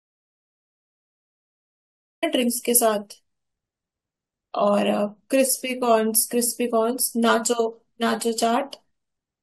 ना ड्रिंक्स के साथ और crispy corns crispy corns nacho nacho चाट